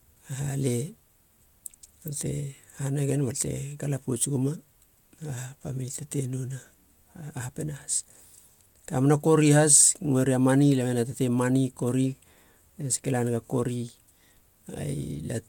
halei bal te hane gen bal te gala pouts guma ba pamili te tatei nouna, apena has. Ka mena kori has ngoeria mani lam ena tatei mani korig sake lanega kori latu